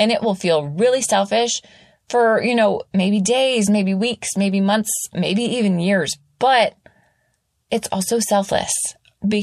and it will feel really selfish for, you know, maybe days, maybe weeks, maybe months, maybe even years. But it's also selfless